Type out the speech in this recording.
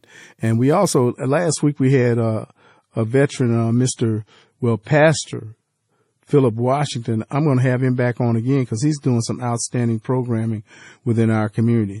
And we also, uh, last week, we had a, uh, a veteran, Mr. Well, Pastor Philip Washington. I'm going to have him back on again because he's doing some outstanding programming within our community.